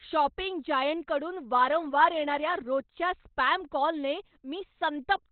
shopping जायंटकडून वारंवार येणार्या रोजच्या स्पॅम कॉलने मी संतप्त